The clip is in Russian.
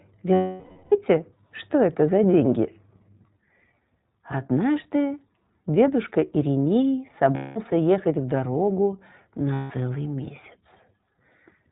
верно знаете, что это за деньги – Однажды дедушка Ириней собрался ехать в дорогу на целый месяц.